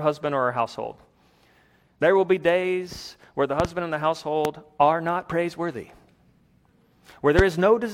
husband or her household. There will be days where the husband and the household are not praiseworthy, where there is no